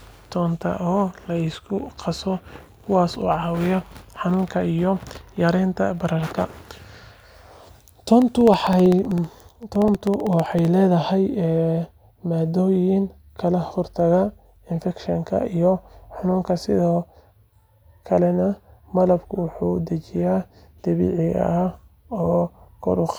toonta oo la isku qaso kuwaas oo caawiya xanuunka iyo yareynta bararka. Toontu waxay leedahay maaddooyin ka hortaga infekshanka iyo xanuunka sidoo kalena malabku waa dejin dabiici ah oo kor u